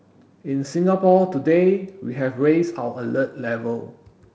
in Singapore today we have raised our alert level